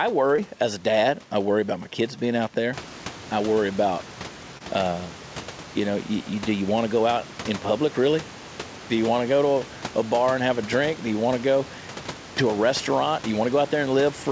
I worry as a dad. I worry about my kids being out there. I worry about, uh, you know, you, you, do you want to go out in public really? Do you want to go to a, a bar and have a drink? Do you want to go to a restaurant? Do you want to go out there and live free